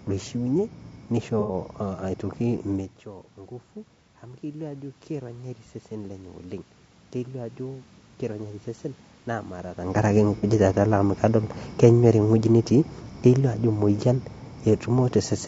loishiunyie nisho aitoki inkufu amu kelio ajo kemena osesen lenye oleng na mara mme nkujit etala amu kenyor wueji netii , kelio ajo moyian etutumo tosesen